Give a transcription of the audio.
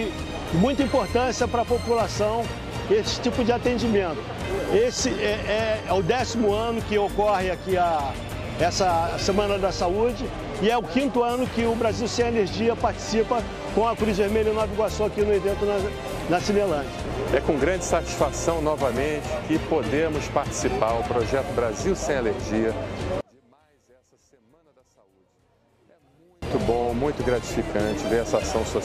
muita importância para a população esse tipo de atendimento. Esse é, é, é o décimo ano que ocorre aqui a, essa Semana da Saúde e é o quinto ano que o Brasil Sem Energia participa com a Cruz Vermelha e Nova Iguaçu aqui no evento na Cinelândia. É com grande satisfação novamente que podemos participar do projeto Brasil Sem Alergia de mais essa Semana da Saúde. É muito bom, muito gratificante ver essa ação